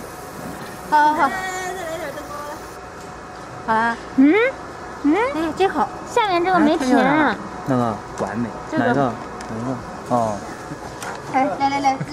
好，好，好，再来点灯光。好啦，嗯嗯，哎，真好，下面这个没停。那个完美。哪个？哪个？哦。哎，来来来，